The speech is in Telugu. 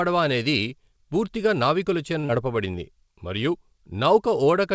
పడవ అనేది పూర్తిగా నావికులచే నడపబడింది మరియు నౌక ఓడ